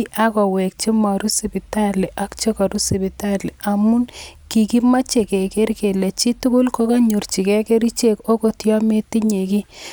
agowek chemaru sibitali ak chekaru sibitali, amun kigimache keger kele chi tugul kokanyorchigei kerichek agot yo metinye kiy.